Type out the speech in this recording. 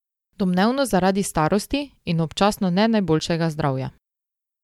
Domnevno zaradi starosti in občasno ne najboljšega zdravja.